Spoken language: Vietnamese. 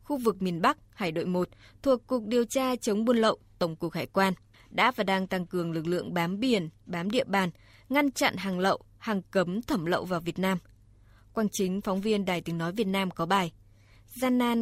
khu vực miền Bắc Hải đội 1 thuộc Cục Điều tra chống buôn lậu Tổng cục Hải quan đã và đang tăng cường lực lượng bám biển, bám địa bàn, ngăn chặn hàng lậu, hàng cấm thẩm lậu vào Việt Nam. Quang Chính, phóng viên Đài Tiếng Nói Việt Nam có bài – gian nan